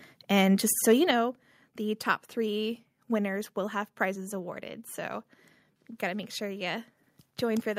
And just so you know, the top three winners will have prizes awarded. So, got to make sure you join for